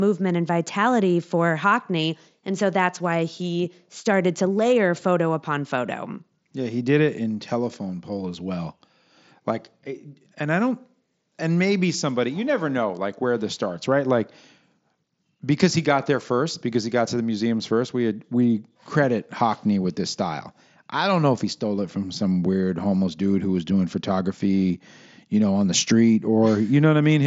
movement and vitality for Hockney. And so that's why he started to layer photo upon photo. Yeah, he did it in telephone pole as well. Like, and I don't, and maybe somebody you never know like where this starts, right? Like because he got there first, because he got to the museums first, we had, we credit Hockney with this style. I don't know if he stole it from some weird homeless dude who was doing photography, you know, on the street or you know what I mean.